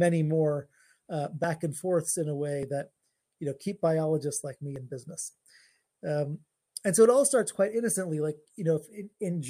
many more uh, back and forths in a way that you know keep biologists like me in business. Um, and so it all starts quite innocently. Like you know, in, in